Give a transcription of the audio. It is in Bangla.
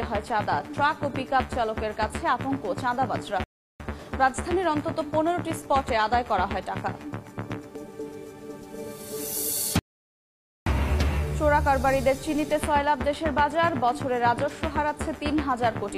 হয় চাঁদা ট্রাক ও পিকআপ চালকের কাছে আতঙ্ক চাঁদাবাজরা রাজধানীর অন্তত পনেরোটি স্পটে আদায় করা হয় টাকা চোরা কারবারিদের চিনিতে সয়লাব দেশের বাজার বছরে রাজস্ব হারাচ্ছে তিন হাজার কোটি